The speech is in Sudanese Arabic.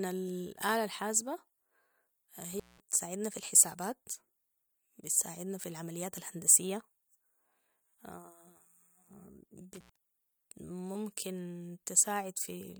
الآلة الحازبة هي بتساعدنا في الحسابات ، بتساعدنا في العمليات الهندسية- ممكن تساعد في-